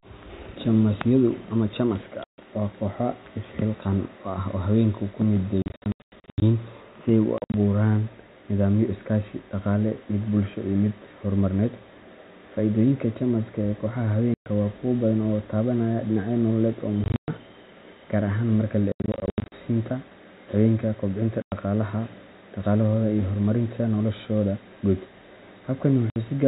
Chama-yadu ama chamaska waa kooxo isxilqaan ah oo ay haweenka ku mideysan yihiin si ay u abuuraan nidaamyo iskaashi dhaqaale, mid bulsho, iyo mid horumarineed. Fa'iidooyinka chamas-ka ee kooxaha haweenka waa kuwo badan oo taabanaya dhinacyo nololeed oo muhiim ah, gaar ahaan marka la eego awood-siinta haweenka, kobcinta dhaqaalahooda, iyo horumarinta noloshooda guud. Habkani wuxuu si